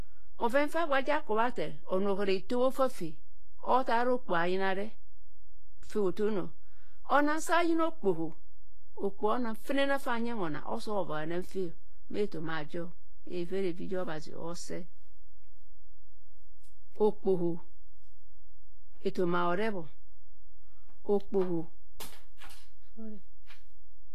oven fa aja akubho athaa bhano bha hara hitho bho ofa fe othaa ara hokpo hayina fe othono onang sa ayina okpoho aa fen fa anyeng honang oso ovoi ananv fee bhe ethoma ajo evi ara evi ja obhaei oose